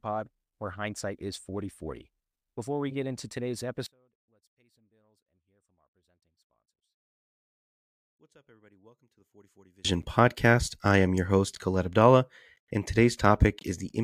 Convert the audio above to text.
pod where hindsight is 4040. Before we get into today's episode, let's pay some bills and hear from our presenting sponsors. What's up, everybody? Welcome to the 4040 Vision podcast. I am your host, Khaled Abdallah, and today's topic is the